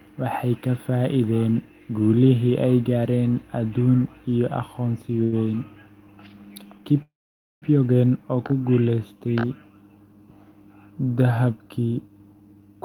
waxay ka faa’iideen guulihii ay gaareen aduun iyo aqoonsi weyn. Kipyegon, oo ku guuleysatay dahabkii